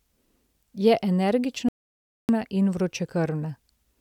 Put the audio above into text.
Je energična, in vročekrvna.